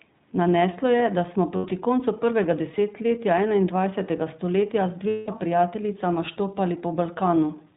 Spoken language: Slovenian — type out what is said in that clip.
Naneslo je, da smo proti koncu prvega desetletja enaindvajsetega stoletja z prijateljicama štopali po Balkanu.